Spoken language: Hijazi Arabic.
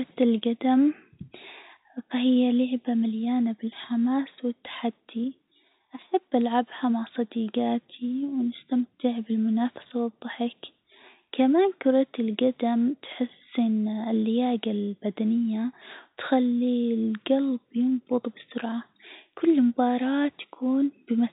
الجدم، فهي لعبة مليانة بالحماس، والتحدي، أحب ألعبها مع صديجاتي، ونستمتع بالمنافسة، والضحك، كمان كرة الجدم تحس إن اللياجة البدنية تخلي الجلب ينبض بسرعة، كل مباراة تكون